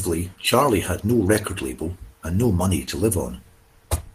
Charlie had no record label and no money to live on.